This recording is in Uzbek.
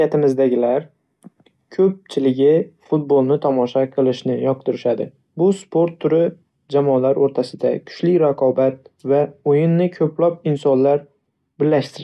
Mamlakatimizdagilar ko'pchiligi futbolni tomosha qilishni yoqtirishadi. Bu sport turi jamoalar o'rtasida kuchli raqobat va o'yinni ko'plab insonlar birlashtirishadi.